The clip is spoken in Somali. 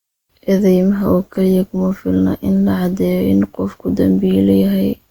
Eedeymaha oo keliya kuma filna in la caddeeyo in qofku dembiile yahay.